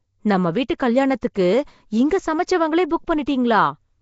நம்ம வீட்டு கல்யாணத்துக்கு, இங்க சமைச்சவங்களயே புக் பண்ணிட்டீங்களா...